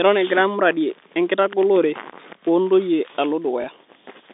Eton egira muradi enkitagolore oo ntoyie alo dukuya